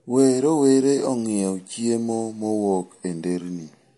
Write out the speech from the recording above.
We rowere ong'iew chiemo mowuok e nderni.